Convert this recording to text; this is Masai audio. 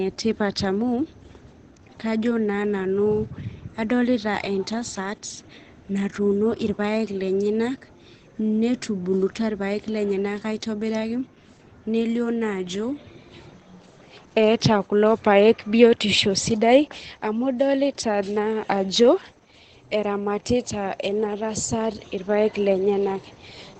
enetipat amu kajo naa nanu adolita entasat natuuno ilpayek lenyanak, netubulutua ilpayek lenyanak aitobiraki, nelio naajo, eeta kulo payek biotisho sidai amu idolita naa ajo eramatita ena tasat ilpayek lenyanak.